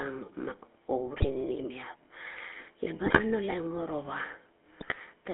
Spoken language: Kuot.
ma, meure ninimiap, eba anolaing morowa